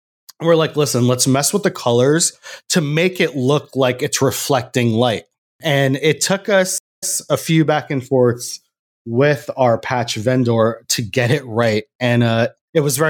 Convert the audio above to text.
we're like, listen, let's mess with the colors to make it look like it's reflecting light. And it took us a few back and forths with our patch vendor to get it right. And uh, it was very